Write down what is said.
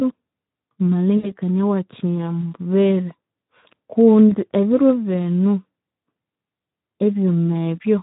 amalengekania awekyinyamubiri kundi ebiro bino ebyuma ebyu,